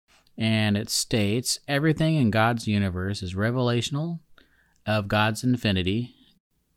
and it states everything in God's universe is revelational of God's infinity,